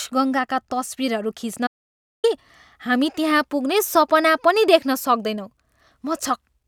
आकाशगङ्गाका तस्बिरहरू खिच्न हामी त्यहाँ पुग्ने सपना पनि देख्न सक्दैनौँ। म छक्क